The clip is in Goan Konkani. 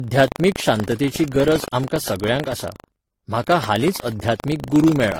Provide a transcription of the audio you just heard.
अध्यात्मीक शांततेची गरज आमकां सगळ्यांक आसा. म्हाका हालींच अध्यात्मीक गुरू मेळ्ळा.